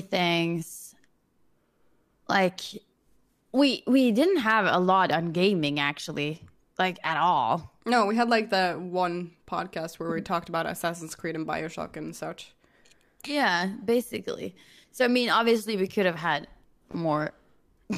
things. Like we we didn't have a lot on gaming actually, like at all. No, we had like the one podcast where we talked about Assassin's Creed and BioShock and such. Yeah, basically. So I mean, obviously we could have had more